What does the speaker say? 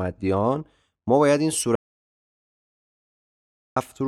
معدیان ما باید این صورت هفت